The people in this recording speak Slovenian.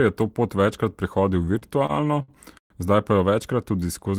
je to pot večkrat prehodil virtualno, zdaj pa jo večkrat tudi skozi